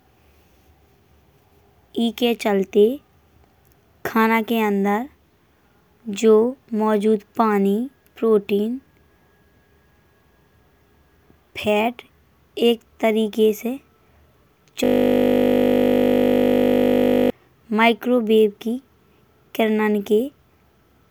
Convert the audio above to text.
ईके चलते खाना के अंदर जो मौजूद पानी प्रोटीन फैट। एक तरीके से माइक्रोवेव की किरणन के